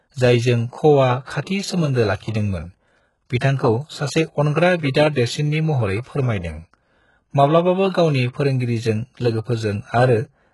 जायजों खोआ खाथि सोमोन्दो लाखिदोंमोन, बिथांखौ सासे अनग्रा बिदा देरसिन्नि महरै फोरमायदों, माब्लाबाबो गावनि फोरोंगिरिजों लोगोफोरजों आरो